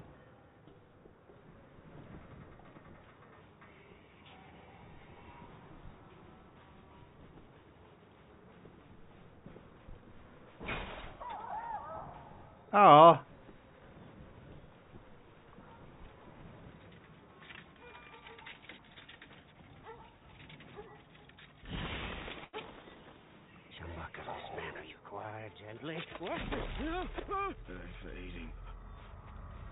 Oh. Chumbuck of this man, are you quiet, gently? What? for eating.